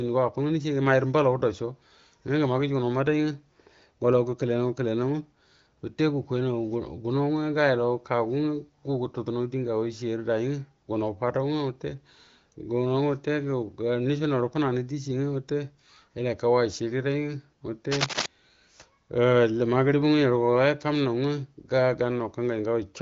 ningo akwol ngwə nəce may gərə mbukaw dauco, ngwə gəma gujugu naw maday galau gəko le naw gəkəlenaw ngwə, wute gə kway naw genau ngwə ga yelaw kagu ngwə gu gutu danaw diega gwai ieyyay rə day yay ngwə gunaw fadau ngwə wata, gunaw ngwə wate yaegu nduco naru fananv dieci wate yəda kau way ciri ray ngwə wate ah magə ribu ngwa yaru ga hwai wayyan kammnaw ngwa ga, ga gannaw kangan gagwa